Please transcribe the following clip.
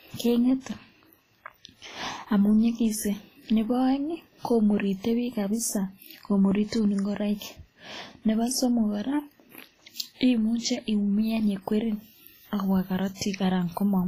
kengete amu nyikisen, nebo aeng komurite piik kabisa komuritun ingoraik, nebo somok kora, imuche iumian ye kwerin ak kobwa korotik aran komong